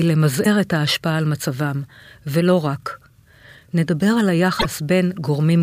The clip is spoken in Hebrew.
למזער את ההשפעה על מצבם, ולא רק. נדבר על היחס בין גורמים